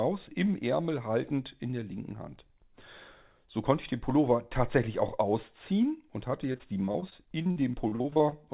Maus im Ärmel haltend in der linken Hand. So konnte ich den Pullover tatsächlich auch ausziehen und hatte jetzt die Maus in dem Pullover